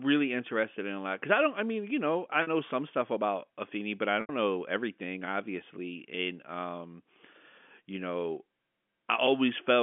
really interested in a lot because i don't i mean you know i know some stuff about Afeni, but i don't know everything obviously and um you know i always felt